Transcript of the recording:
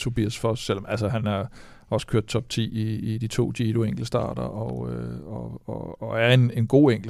Tobias Foss, selvom altså, han har også kørt top 10 i, i de to Giro enkeltstarter, og, øh, og, og, og, er en, en god